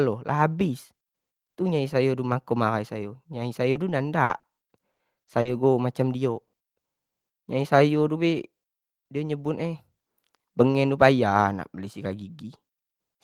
galo lah habis sayo rumah mako sayo dimarhi nyai sayo tu dak endak sayo tu macam nayo sayo bengin tu payak nak sikat gigi,